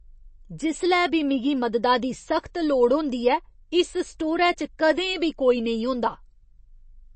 जिसलै बी मिगी मददा दी सख्त लोड़ होंदी ऐ, इस स्टोरै च कदें बी कोई नेईं होंदा।